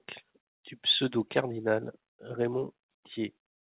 du pseudo-cardinal Raimond Ithier.